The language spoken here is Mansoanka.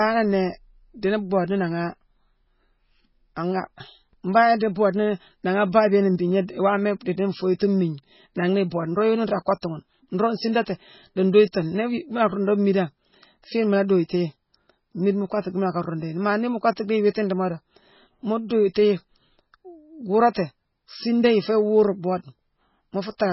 mbanghane nnéé, dhiini bhoode ni nangha-an-gha-eu-mbangh idii boode ni nangha a baabiyone mbhigna- waama- idii-nfooyetune mmiigne, nangh na iboode. Nroog yooni nraa kottu ghune. Nroog nsiidati, dii nduyitu. Nii-wii-maa-ruundu mmiidangh, fiine mu la duyitu yi, mmiide mu kottu dii mu lacka ruundu yi. Maa nii mu kottu dii yicki iwiitine dii moodo, mu duyiti yi, guurati, siinda yi foo iwuuru, bhoode, mu fuu thaala